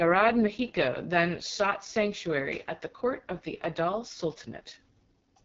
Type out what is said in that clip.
Garad Mahiko then sought sanctuary at the court of the Adal Sultanate.